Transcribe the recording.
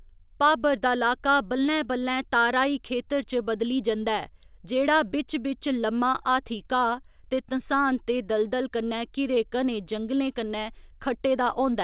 भाबर दा लाका बल्लैं बल्लैं ताराई खेतर च बदली जंदा ऐ जेह्‌‌ड़ा बिच्च बिच्च लम्मा हाथी घाऽ ते धँसान ते दलदल कन्नै घिरे घने जंगलें कन्नै खट्टे दा होंदा